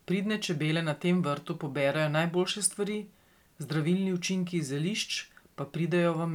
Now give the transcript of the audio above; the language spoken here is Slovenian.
Pridne čebele na tem vrtu poberejo najboljše stvari, zdravilni učinki z zelišč pa pridejo v